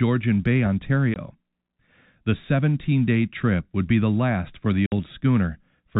Georgian Bay, Ontario. The 17 day trip would be the last for the old schooner,